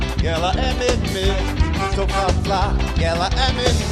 e ela é bebê Sou flá flá e ela é